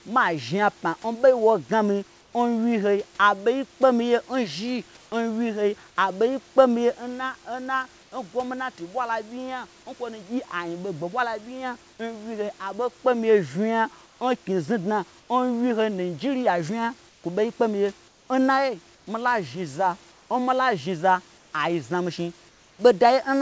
mazhniapma n ɓei n wo gna mi n wyihoi a ɓei kpemiye n zhii, n wyihoi aɓei kpemiye n na n na n gwomnati ɓwala ɓyii nya n kwonugyi anyiɓegbe ɓwala ɓyi nya, n wyihoi abei kpemiye vnya n knyi znudna n wyihoi nijiriya vnya kwo ɓei kpemiye. N naiye mila zhniza n mila zhniza ai znamishni ɓoda ye n